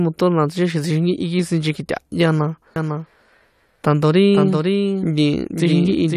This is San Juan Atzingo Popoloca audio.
motor na, ticháxi̱n tsixinkihi kixin sinchekji̱tahya, na tanto ri nti tsixinkihi